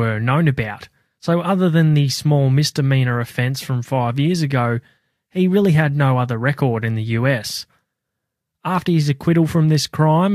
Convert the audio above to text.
were known about. So, other than the small misdemeanor offence from five years ago, he really had no other record in the US. After his acquittal from this crime